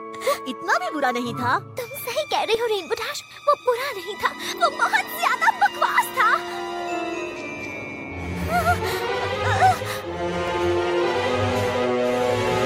इतना भी बुरा नहीं था तुम सही कह रही हो रेनबो डैश वो बुरा नहीं था वो बहुत ज्यादा बकवास था